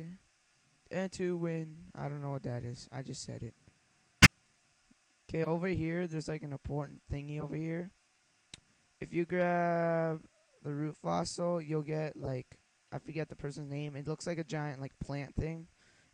and to win. I don't know what that is. I just said it. Okay, over here, there's like an important thingy over here. If you grab the root fossil, you'll get like, I forget the person's name. It looks like a giant like plant thing.